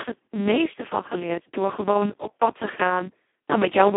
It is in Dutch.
het meeste van geleerd door gewoon op pad te gaan. Nou, met jou